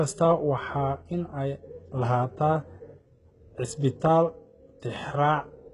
kasta waa inay lahaataa cisbitaal tixraac